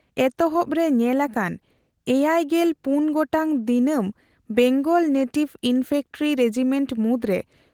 ᱮᱛᱦᱚᱵᱽᱨᱮ ᱧᱮᱞᱟᱠᱟᱱ ᱮᱭᱮᱭᱜᱮᱞ ᱯᱩᱱ ᱜᱚᱴᱟᱝ ᱫᱤᱱᱟᱹᱢ ᱵᱮᱝᱜᱚᱞ ᱱᱮᱴᱤᱵᱷ ᱤᱱᱯᱷᱮᱱᱴᱨᱤ ᱨᱮᱡᱤᱢᱮᱱᱴ ᱢᱩᱫᱽᱨᱮ